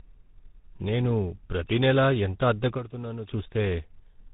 నేను ప్రతి నెలా ఎంత అద్దె కడుతున్నానో చూస్తే